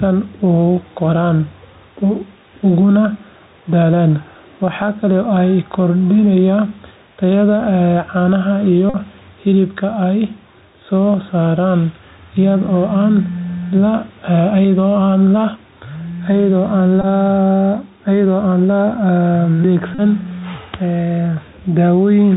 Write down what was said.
u koraan uguna dhalaan. Waxa kale oo ay kordhiyaan tayada caanaha iyo hilibka ay soo saaraan, iyadoo aan la adeegsan daawooyin